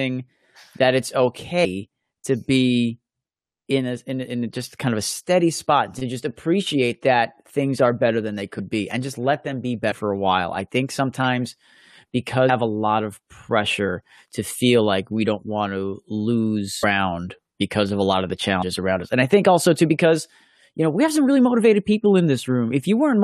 that it's okay to be in a, in, a, in a just kind of a steady spot to just appreciate that things are better than they could be and just let them be better for a while. I think sometimes because have a lot of pressure to feel like we don't want to lose ground because of a lot of the challenges around us. And I think also too because you know, we have some really motivated people in this room. If you weren't